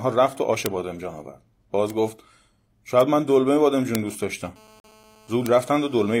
رفت و آش بادمجان آورد باز گفت شاید من دلمه بادمجون دوست داشتم زود رفتند و دلمه